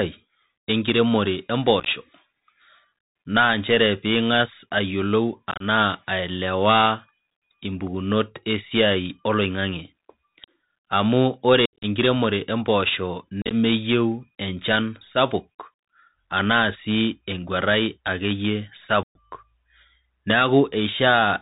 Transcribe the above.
enkiremore ompoosho nanchere pingasa ayiolou ashu ailewa impukunot esiai oloingangi amu ore enkiremoto empoosho nemeyiieu enchan sapuk ashu akeyie engwaran sapuk neaku ishaa